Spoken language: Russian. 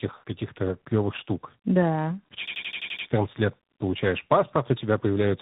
каких-то клевых штук. Да. В 14 лет получаешь паспорт, у тебя появляются